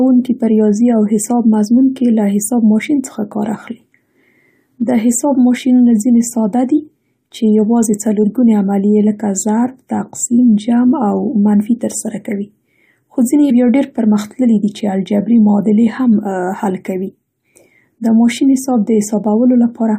کوونکي په ریاضي او حساب مضمون کې له حساب ماشین څخه کار اخلي. د حساب ماشینونه ځینې ساده دي چې یوازې څلور ګونې عملیې لکه ضرب، تقسیم، جمع او منفي تر سره کوي، خو ځینې یې بیا ډېر پرمختللي دي چې الجبري معادلې هم حل کوي. د حساب ماشین د حسابولو لپاره